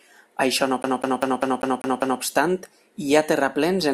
Això no obstant, hi ha terraplens en